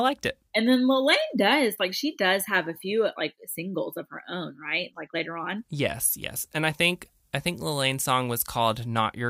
liked it. And then Lalaine does, like, she does have a few, like, singles of her own, right? Like, later on. Yes, yes. And I think I think Lalaine's song was called Not Your